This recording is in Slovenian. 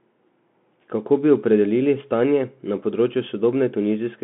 Kako bi opredelili stanje na področju sodobne tunizijske